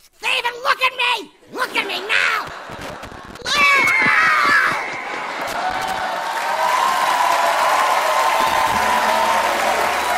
Stephen, look at me. Look at me now. Look.